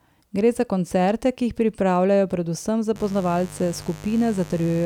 Gre za koncerte, ki jih pripravljajo predvsem za poznavalce skupine, zatrjujejo